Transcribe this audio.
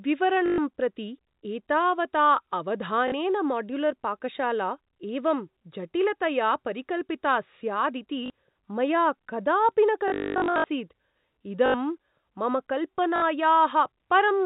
विवरणं प्रति एतावता अवधानेन माड्युलर्पाकशाला एवं जटिलतया परिकल्पिता स्याद् इति मया कदापि न कल्पितम् आसीत्, इदं मम कल्पनायाः परम्